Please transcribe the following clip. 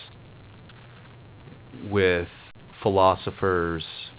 with philosophers